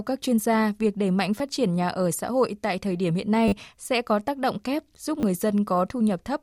các chuyên gia, việc đẩy mạnh phát triển nhà ở xã hội tại thời điểm hiện nay sẽ có tác động kép giúp người dân có thu nhập thấp